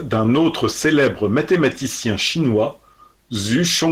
d'un autre célèbre mathématicien chinois, Zu Chongzhi.